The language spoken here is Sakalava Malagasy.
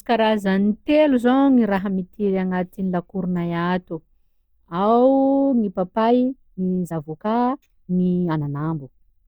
karazany telo zao gny raha mitiry agnaty lakoronay ato: ao gny papay, gny zavôkà, gny ananambo.